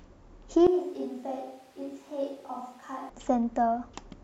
he is in fact its head of card centre